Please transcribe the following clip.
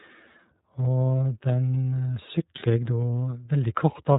Og den sykler jeg da veldig korte